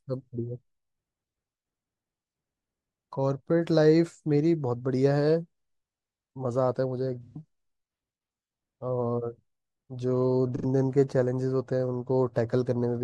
सब बढ़िया corporate life मेरी बहुत बढ़िया है मज़ा आता है मुझे एकदम और जो दिन दिन के चैलेंजेस होते हैं उनको टैकल करने में भी